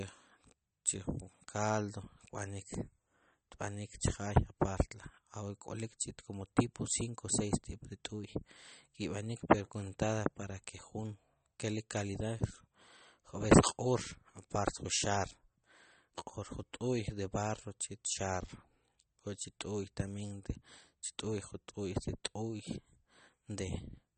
ju caldo kb'anik, tb'anik chjaay aparte la', ajwin ik'olik tipo cinco seis t'uy ki' b'anik pero contado ara que jun keik calidad, k'o vez q'oor apare ju xar q'oor, jt'uy de barroo che xrar, k'o chi t'uy tambien, cht'uy ju t'uy che t'uy de